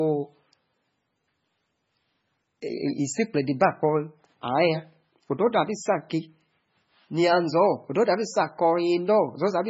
ku-isi-ikplede ibi akor, ayah, odor-dor ali, abi-isi, aki nia-zor, abi-si aku, ye-ende-orr, odor-dor